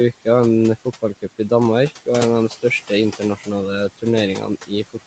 uke og er en fotballcup i Danmark, og en av dem største internasjonale turneringene i